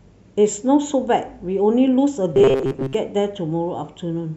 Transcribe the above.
it's not so bad we only lose a day if we get there tomorrow afternoon